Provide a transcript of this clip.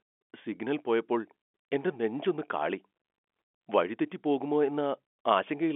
Signal പോയപ്പോൾ എൻ്റെ നെഞ്ചൊന്ന് കാളി. വഴിതെറ്റി പോകുമോ എന്ന ആശങ്കയിലായിരുന്നു